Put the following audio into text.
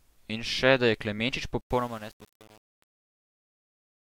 In še, da je Klemenčič popolnoma nesposoben za vodenje Sove.